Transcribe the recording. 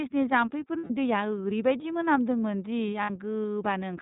जाम्फैफोरनि दैया ओरैबायदि मोनामदोंमोन दि गोबानो